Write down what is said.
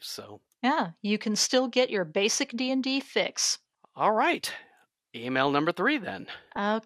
So, yeah, you can still get your basic D and D fix. All right, email number three then. Okie